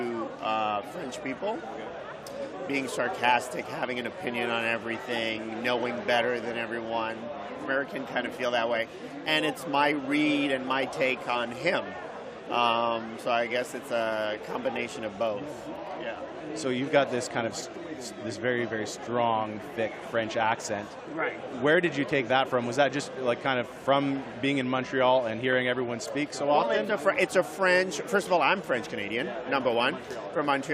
uh, French people being sarcastic, having an opinion on everything, knowing better than everyone. American kind of feel that way. And it's my read and my take on him. Um, so I guess it's a combination of both. Yeah. So you've got this kind of this very, very strong, thick French accent. Right. Where did you take that from? Was that just like kind of from being in Montreal and hearing everyone speak so well, often? It's a, it's a French, first of all, I'm French Canadian, number one, from Montreal,